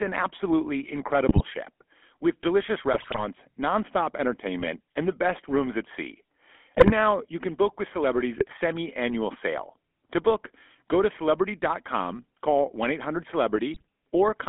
an absolutely incredible ship with delicious restaurants, nonstop entertainment, and the best rooms at sea. And now you can book with Celebrity's semi annual sale. To book, go to celebrity.com, call 1 800 Celebrity, or